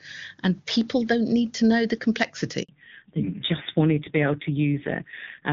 and people don't need to know the complexity. They mm. just wanted to be able to use it.